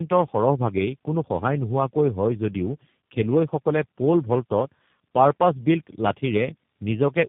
ইভেণ্টৰ সৰহভাগেই কোনো সহায় নোহোৱাকৈ হয় যদিও খেলুৱৈসকলে পোল ভল্টত পাৰপাছ-বিল্ট লাঠিৰে নিজকে